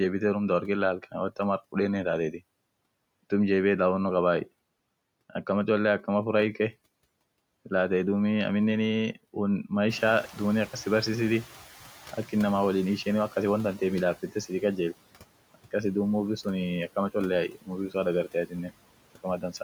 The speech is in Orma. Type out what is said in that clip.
won muhimuni wora familia amine dumi won dibin wonishin dibi beedu yaani inamani woo wol heshimu amine nam wolbaa ak heshima faa olle bulu dinineni bere gudio datii amine dum wojiebiaf iyo amine dininen bere birii inama wotjiebisit dinin